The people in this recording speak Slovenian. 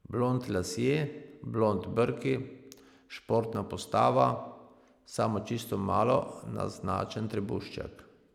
Blond lasje, blond brki, športna postava, samo čisto malo naznačen trebušček.